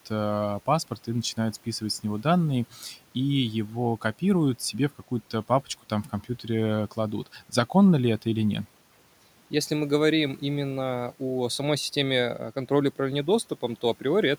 э, паспорт, и начинают списывать с него данные, и его копируют себе в какую-то папочку там в компьютере кладут. Законно ли это или нет? Если мы говорим именно о самой системе э, контроля и управления доступом, то априори это